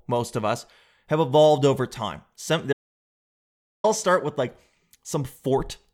most of us, have evolved over time. Some there's all start with like some fort,